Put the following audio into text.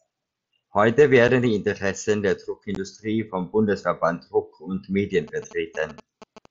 Heute werden die Interessen der Druckindustrie vom Bundesverband Druck und Medien vertreten.